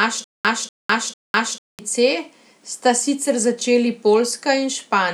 Današnji C sta sicer začeli Poljska in Španija.